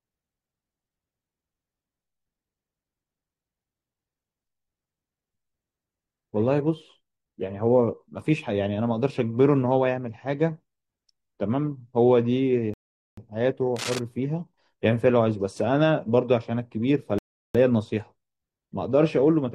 والله بص يعني هو ما فيش ح- يعني انا ما اقدرش اجبره ان هو يعمل حاجه تمام هو دي حياته حر فيها يعمل فيها اللي هو عايزه بس انا برضو عشان انا الكبير فليا النصيحه ما اقدرش اقول له ما